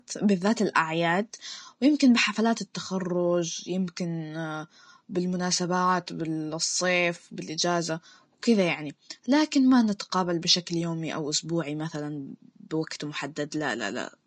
بالذات الأعياد, ويمكن بحفلات التخرج, يمكن بالمناسبات, بالصيف, بالإجازة, وكده يعني, لكن ما نتقابل بشكل يومي أو أسبوعي مثلاً بوجت محدد, لا لا ل,